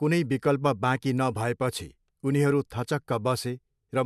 कुनै विकल्प बाँकी नभएपछि उनीहरू थचक्क बसे र